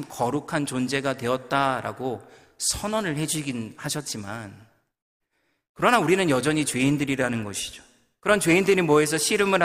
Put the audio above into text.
거룩한 존재가 되었다라고 선언을 해주긴 하셨지만, 그러나 우리는 여전히 죄인들이라는 것이죠. 그런 죄인들이 모여서 씨름을